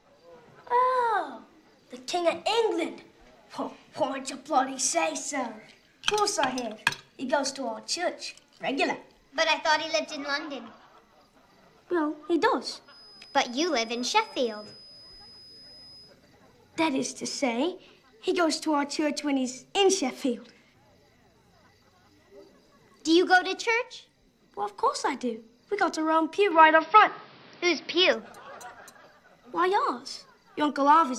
Oh, the king of England. Well, why don't you bloody say so? Of course I have. He goes to our church, regular. But I thought he lived in London. Well, he does. But you live in Sheffield. That is to say, he goes to our church when he's in Sheffield. Do you go to church? Well, of course I do. We got our own pew right up front. Whose pew? Why, yours. Your Uncle Harvey's,